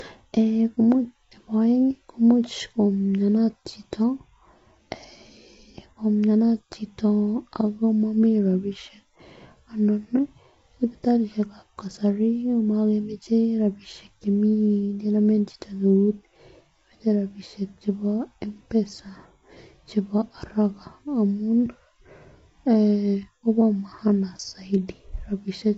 en komuche nebo eng ko imuche koumionat chito en koumianat chito omomii rabishek ana nii sipitalishekab kasari komokemoche rabishek chemeii nkenam en chito eut moche rabishek chebo M'PESA chebo araka amun en oboo maana soidi rabishek